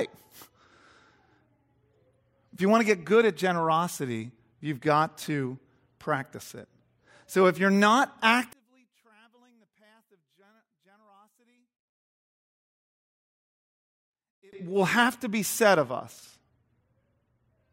If you want to get good at generosity, you've got to practice it. So if you're not actively traveling the path of gen- generosity, it will have to be said of us